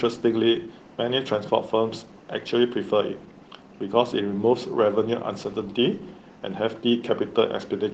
interestingly many transport firms actually prefer IT because IT removes revenue uncertainty and hefty capital expenditure